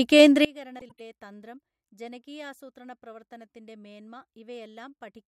വികേന്ദ്രീകരണത്തിലെ തന്ത്രം ജനകീയാസൂത്രണപ്രവർത്തനത്തിന്റെ മേന്മ ഇവയെല്ലാം പഠിക്കാൻ